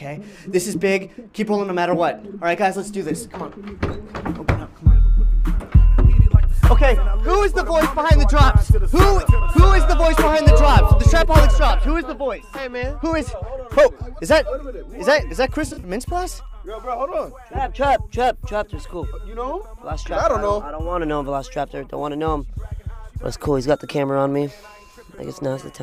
okay? This is big. Keep rolling no matter what. All right, guys, let's do this. Come on. Open up. Come on. Okay, who is the voice behind the drops? Who who is the voice behind the drops? The Trapaholics drops. Who is the voice? Hey man. Who is? Oh, is that is that is that Christopher Mintz Yo, bro, hold on. Trap, Trap, Trap, Traptor's cool. You know him? Velociraptor. I don't know. I don't, don't want to know him, Velociraptor. Don't want to know him. But it's cool. He's got the camera on me. I guess now's the time